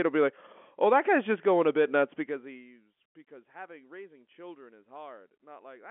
will be like, "Oh, that guy's just going a bit nuts because he's because having raising children is hard." Not like that